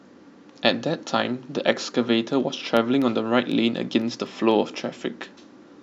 at that time the excavator was travelling on the right lane against the flow of traffic